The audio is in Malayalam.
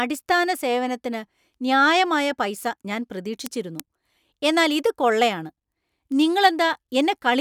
അടിസ്ഥാന സേവനത്തിന് ന്യായമായ പൈസ ഞാൻ പ്രതീക്ഷിച്ചിരുന്നു, എന്നാൽ ഇത് കൊള്ളയാണ്! നിങ്ങളെന്താ എന്നെ